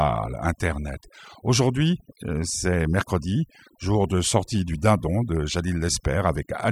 Internet. Aujourd'hui, euh, c'est mercredi, jour de sortie du dindon de Jalil Lesper avec Alice